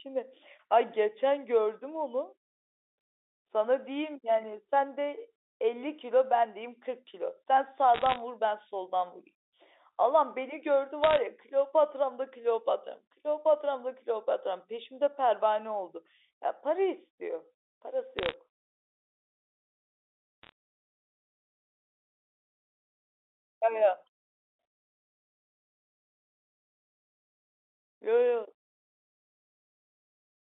ne? Ay geçen gördüm onu. Sana diyeyim yani sen de 50 kilo ben diyeyim 40 kilo. Sen sağdan vur ben soldan vur. Allah'ım beni gördü var ya Kleopatram da Kleopatram. Kleopatram da Kleopatram. Peşimde pervane oldu. Ya para istiyor. Parası yok. Ya ya, Yo yo.